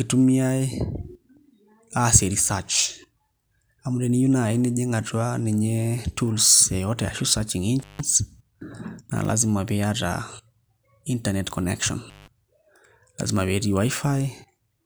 kitumiai aasie research amu tenijing' atua ninye tools yeyote ashu searching engines naa lasima peyie iata internet connection lazima pee etii WiFi